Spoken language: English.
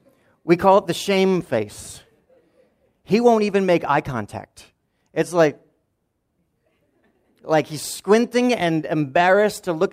We call it the shame face. He won't even make eye contact. It's like, like he's squinting and embarrassed to look